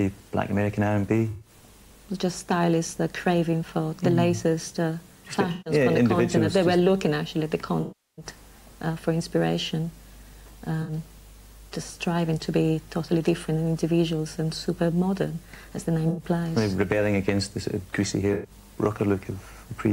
black American R&B. Just stylists, the craving for the mm. latest uh, fashions yeah, from the continent. They were looking actually at the continent uh, for inspiration. Um, just striving to be totally different in individuals and super modern, as the name implies. rebelling against the sort uh, of greasy-haired rocker look of the